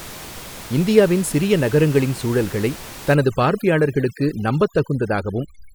இந்தியாவின் சிறிய நகரங்களின் சூழல்களை தனது பார்வையாளர்களுக்கு நம்பத்தகுந்ததாகவும்,